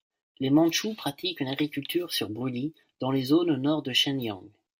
Les Mandchous pratiquent une agriculture sur brûlis dans les zones au nord de Shenyang.